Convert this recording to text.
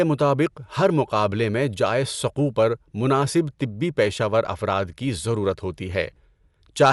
مطابق ہر مقابلہ میں جائے سقوع پر مناسب طبی پیشہ ور افراد کی ضرورت ہوتی ہے، چاہے